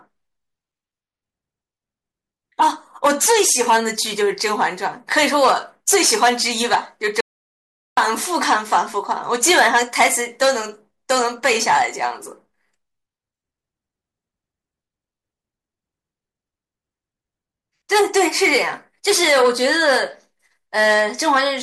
啊，我最喜欢的剧就是《甄嬛传》，可以说我最喜欢之一吧，就是《甄反复看，反复看，我基本上台词都能都能背下来这样子。对对，是这样。就是我觉得，呃，《甄嬛传》